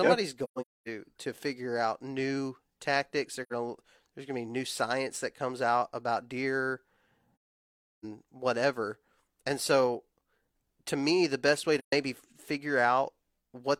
somebody's yep. going to to figure out new tactics they're going to there's going to be new science that comes out about deer and whatever. And so, to me, the best way maybe figure out what